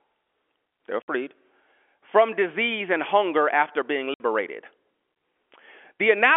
They were freed from disease and hunger after being liberated. The